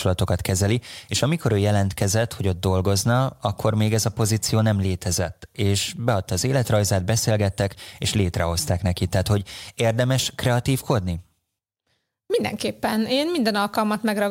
kapcsolatokat kezeli, és amikor ő jelentkezett, hogy ott dolgozna, akkor még ez a pozíció nem létezett, és beadta az életrajzát, beszélgettek, és létrehozták neki. Tehát, hogy érdemes kreatívkodni? Mindenképpen. Én minden alkalmat